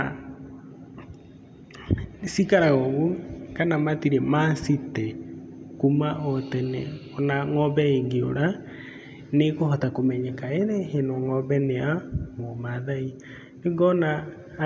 cikaraga ũguo kana matirĩ macite kuma o tene o na ng'ombe ĩngĩũra, nĩ ĩkũhota kũmenyeka ĩno ng'ombe nĩ ya mũmaathai. Rĩu ngona